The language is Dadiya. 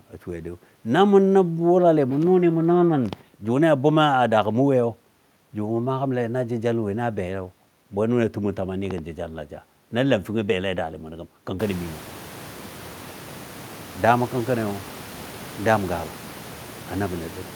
a su yɔ dou. Na mou nə bʊlali mʊ nʊni mʊ nəngən nən jʊni a bʊ a daagɔ mʊ woyo, jʊ mʊ maa gəmle na jəjalən wo na beyo bwenʊni a tumʊn twamai nə gən jəjaləna ja Na lamfəngiyo belle dalɨ mʊnɔ gəm. Kəngkəni mi wo. Daamɔ kəngkəniyo daam galan, a na bɔ na delən,